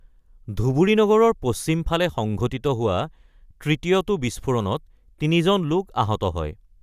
ধুবুৰী নগৰৰ পশ্চিম ফালে সংঘটিত হোৱা তৃতীয়টো বিস্ফোৰণত তিনিজন লোক আহত হয়।